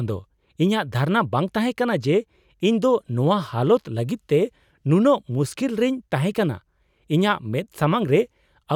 ᱪᱟᱸᱫᱚ ! ᱤᱧᱟᱜ ᱫᱷᱟᱨᱚᱱᱟ ᱵᱟᱝ ᱛᱟᱦᱮᱠᱟᱱᱟ ᱡᱮ ᱤᱧ ᱫᱚ ᱱᱚᱣᱟ ᱦᱟᱞᱚᱛ ᱞᱟᱹᱜᱤᱫᱛᱮ ᱱᱩᱱᱟᱹᱜ ᱢᱩᱥᱠᱤᱞ ᱨᱮᱧ ᱛᱟᱦᱮᱠᱟᱱᱟ ᱾ ᱤᱧᱟᱜ ᱢᱮᱫ ᱥᱟᱢᱟᱝ ᱨᱮ